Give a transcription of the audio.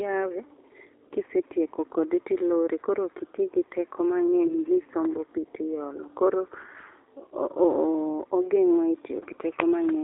tiyawe kisetieko kode tilore koro ok iti gi teko mang'eny ni isombo pi tiolo. Koro ogeng'o e tiyo gi teko mang'eny